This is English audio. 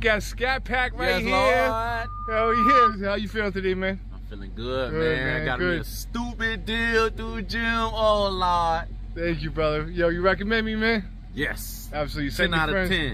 ass scat pack right yes, here. Lord. Hell oh, yeah. How you feeling today, man? I'm feeling good, good man. man. Got good. me a stupid deal through Jim. Oh Lord. Thank you, brother. Yo, you recommend me, man? Yes. Absolutely. Send 10 out friends. of 10.